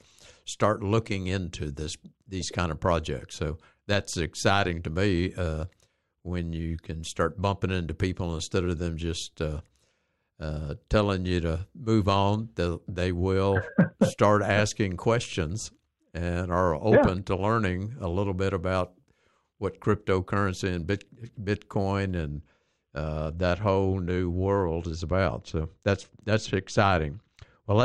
start looking into this these kind of projects. So that's exciting to me. Uh, when you can start bumping into people instead of them just uh, uh, telling you to move on. They, will start asking questions and are open yeah. to learning a little bit about what cryptocurrency and bit, Bitcoin and uh, that whole new world is about. So that's that's exciting. Well,